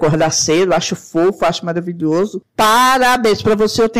acordar cedo. Acho fofo, acho maravilhoso. Parabéns para você. Eu